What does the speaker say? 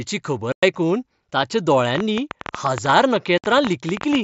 खबर आयकून ताच्या दोळ्यांनी हजार नखेत्रां लिकलिकलीं.